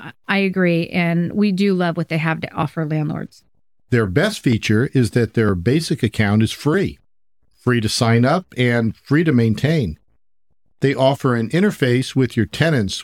I agree. And we do love what they have to offer landlords. Their best feature is that their basic account is free, free to sign up, and free to maintain. They offer an interface with your tenants